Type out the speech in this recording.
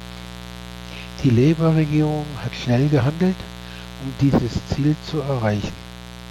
Die Labour-Regierung hat schnell gehandelt, um dieses Ziel zu erreichen.